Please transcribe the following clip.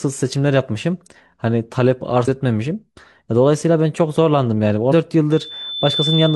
seçimler yapmışım. Hani talep arz gözetmemişim. Ya Dolayısıyla ben çok zorlandım yani. Onu 4 yıldır başkasının yanında